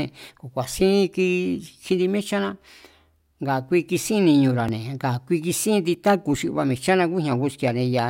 Ku̱a̱sín kjindi míéjcháná, ngaa̱ kui kisín ni̱ñu̱ra̱ne̱, kui kisín indi táku̱ xi ba mi̱e̱jchana ngújña̱ ngusku̱i̱a̱ne̱ya̱